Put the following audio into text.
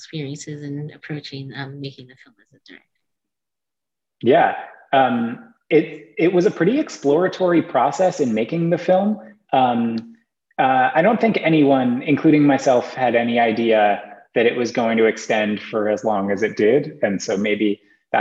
experiences in approaching um, making the film as a director. Yeah, um, it it was a pretty exploratory process in making the film. Um, uh, I don't think anyone, including myself, had any idea that it was going to extend for as long as it did. And so maybe